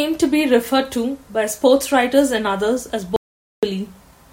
came to be referred to by sportswriters and others as Billy".